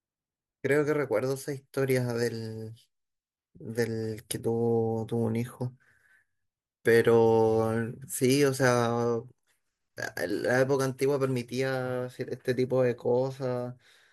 Creo que recuerdo esa historia del, del que tuvo, tuvo un hijo. Pero sí, o sea, la época antigua permitía hacer este tipo de cosas.